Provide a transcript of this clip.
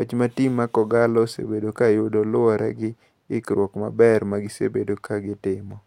Loch ma tim ma kogallo osebedo ka yudo luowore gi ikruok maber ma gi sebedo ka gi timo.